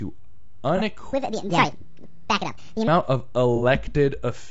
to unequivocally the sorry, back it up. The amount of elected